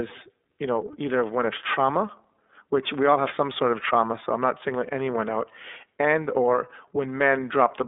you know, either of one of trauma, which we all have some sort of trauma, so I'm not singling anyone out, and or when men drop the